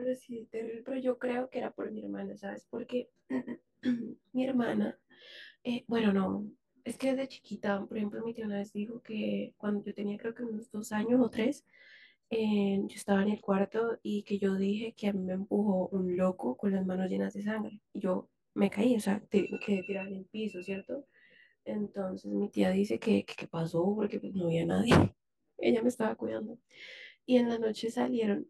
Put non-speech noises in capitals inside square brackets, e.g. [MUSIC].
pero sí, terrible, pero yo creo que era por mi hermana, ¿sabes? Porque [CLEARS THROAT] mi hermana, eh, bueno, no, es que desde chiquita, por ejemplo, mi tía una vez dijo que cuando yo tenía creo que unos dos años o tres, eh, yo estaba en el cuarto y que yo dije que a mí me empujó un loco con las manos llenas de sangre. Y yo me caí, o sea, te- quedé tirada en el piso, ¿cierto? Entonces mi tía dice que, que, que pasó porque pues, no había nadie. Ella me estaba cuidando. Y en la noche salieron